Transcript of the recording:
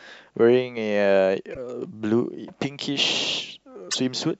wearing a uh blue pinkish swim suit